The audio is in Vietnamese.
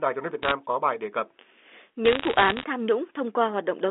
Đài Truyền hình Việt Nam có bài đề cập. Những vụ án tham nhũng thông qua hoạt động đấu